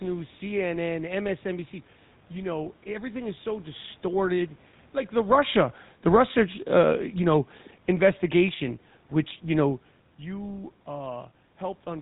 News, CNN, MSNBC, you know, everything is so distorted. Like the Russia, the Russia, uh, you know, investigation, which, you know, you uh, helped